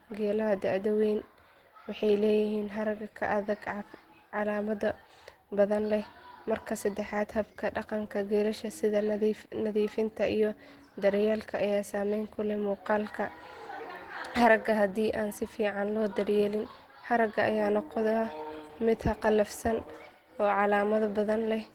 geelaha da'da weyn waxay leeyihiin harag ka adag oo calaamado badan leh marka saddexaad habka dhaqanka geelasha sida nadiifinta iyo daryeelka ayaa saameyn ku leh muuqaalka haragga haddii aan si fiican loo daryeelin haragga ayaa noqda mid qallafsan oo calaamado badan leh